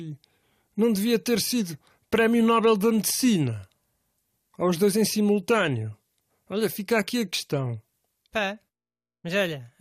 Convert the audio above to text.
e não devia ter sido Prémio Nobel da Medicina. Aos dois em simultâneo. Olha, fica aqui a questão. Pá, mas olha,